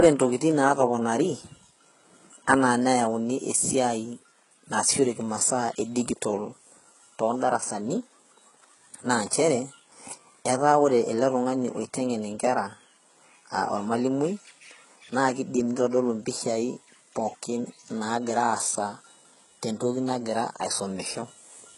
Ore intokiting natoponari anaa neyauni esiai nasishoreki imasaa e digital tondarasani naa nchere etaa wore ele tung'ani oiteng'en inkera aa ormalimui naa kidim nitodolu impishai pookin nagira aasa tentoki nagira aisomisho